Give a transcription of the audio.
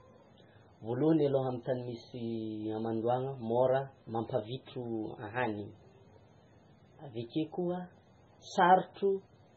voalohany aloha amin'ny tany misy hamandoana mora mampavitro ahanina, avakeo koa sarotro